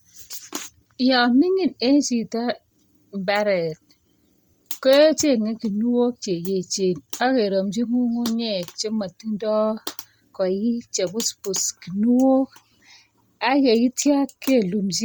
Yo mining eng chito imbaret, kechengei kinuok, che echen ak kendochin ng'ung'unyek chematindoi koik, chebusbus, kinuok. Ak yeityo kelunchi